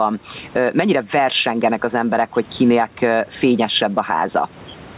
mennyire versengenek az emberek, hogy kinek fényesebb a háza?